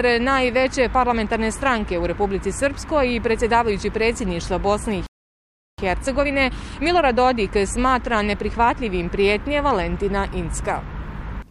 najveće parlamentarne stranke u Republici Srpskoj i predsjedavajući predsjedništva Bosne i Hercegovine Hercegovine, Milorad Dodik smatra neprihvatljivim prijetnje Valentina Incka.